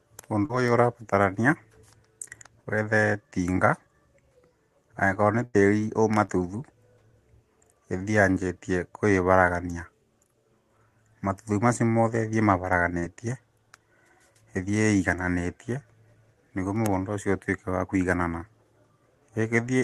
Ũndũ ũyũ ũrabatarania, wethe tinga, angĩkorwo nĩ tĩrĩ wĩ matutu, ĩthiĩ yanjĩtie kũharagania. Matutu macio mothe ĩthiĩ ĩkĩharaganagia, ĩthiĩ ĩigananĩtie, nĩguo mũgũndũ ũcio ũtuĩke wa kũiganana. Ĩngĩthiĩ